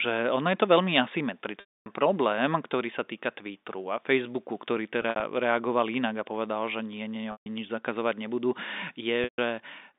ono je to veľmi asymetrické. problém, ktorý sa týka Twitteru a Facebooku, ktorý teda reagoval inak a povedal, že nie, nie, nič zakazovať nebudú, je, že